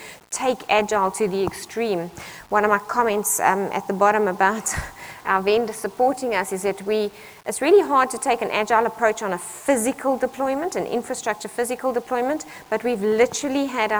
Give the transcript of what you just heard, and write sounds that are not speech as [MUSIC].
take agile to the extreme. One of my comments um, at the bottom about [LAUGHS] our vendor supporting us is that we, it's really hard to take an agile approach on a physical deployment, an infrastructure physical deployment, but we've literally had our